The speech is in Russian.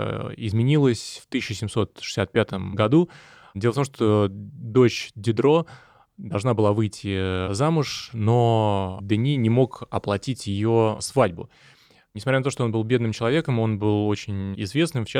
изменилось в 1765 году. Дело в том, что дочь Дидро должна была выйти э, замуж, но Дени не мог оплатить ее свадьбу. Несмотря на то, что он был бедным человеком, он был очень известным, в